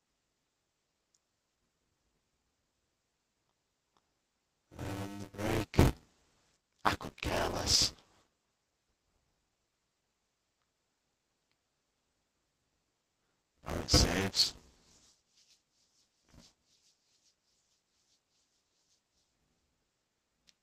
They're on the break. I could care less. Alright, it saves.